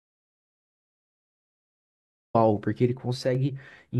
visual, porque ele consegue